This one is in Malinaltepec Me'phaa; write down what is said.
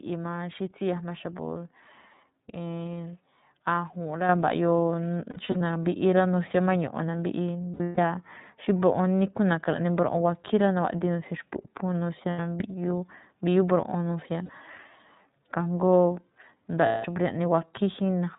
máꞌ xí tsíñajma xa̱bo̱ ajo̱o̱nꞌ rá, mba̱ꞌyoo xí na̱mbiꞌi rá, nusian máꞌ ño̱ꞌo̱n, na̱mbiꞌi nduyáa̱. xí mbroꞌon níkhú na̱ka̱ raꞌne mbroꞌon makhíí rá. Nawaꞌdi̱í none̱ tsí xpu̱ꞌphún nusian, mbiꞌyuu, mbi̱yú mbroꞌon nusian, kajngó ndaꞌyoo xa̱bo̱ rí na̱ne wakhíí jína.